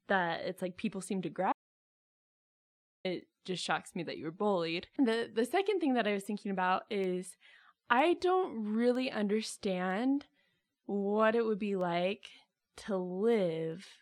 that it's like people seem to gravitate it just shocks me that you were bullied the the second thing that i was thinking about is i don't really understand what it would be like to live